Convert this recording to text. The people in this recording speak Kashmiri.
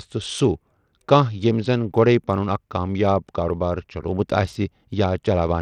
سوٗ كانہہ ییمہِ زن گوڈے پنٕن اكھ كامیاب كاربار چلوومٗت آسہِ یا چلاوان